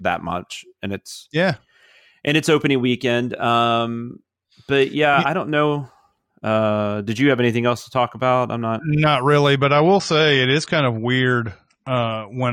that much, and it's yeah, and it's opening weekend. Um, but yeah, I don't know. Uh, did you have anything else to talk about? I'm not not really, but I will say it is kind of weird. Uh, when